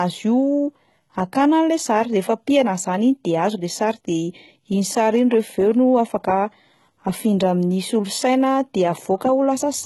aminazy io akana an'le sary, rehefa pihana zany iny de azo le sary de iny sary iny rehefa avy eo no afaka afindra amin'ny solosaina de avoaka ho lasa